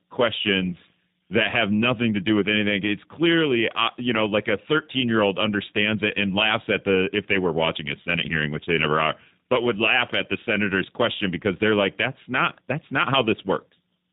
questions that have nothing to do with anything. It's clearly, uh, you know, like a 13 year old understands it and laughs at the if they were watching a Senate hearing, which they never are but would laugh at the senator's question because they're like, that's not that's not how this works.